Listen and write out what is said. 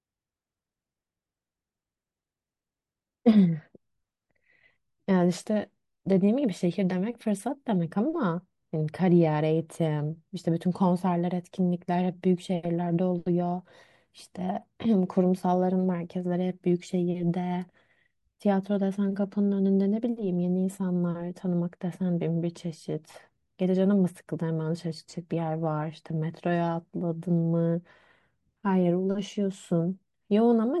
Yani işte dediğim gibi şehir demek fırsat demek ama yani kariyer, eğitim, işte bütün konserler, etkinlikler hep büyük şehirlerde oluyor. İşte kurumsalların merkezleri hep büyük şehirde. Tiyatro desen kapının önünde ne bileyim yeni insanlar tanımak desen bin bir çeşit. Gece canın mı sıkıldı hemen dışarı çıkacak bir yer var. İşte metroya atladın mı? Her yere ulaşıyorsun. Yoğun ama